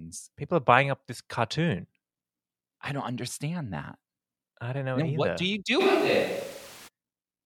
means. People are buying up this cartoon. I don't understand that. I don't know. Either. What do you do with it?